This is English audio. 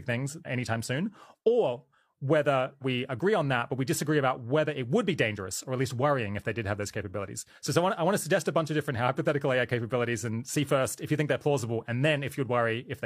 things anytime soon, or whether we agree on that, but we disagree about whether it would be dangerous or at least worrying if they did have those capabilities. So, so I, want, I want to suggest a bunch of different hypothetical AI capabilities and see first if you think they're plausible and then if you'd worry if they